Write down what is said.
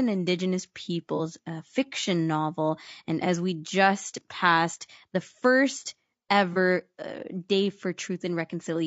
an Indigenous peoples uh, fiction novel. And as we just passed the first ever uh, day for truth and reconciliation.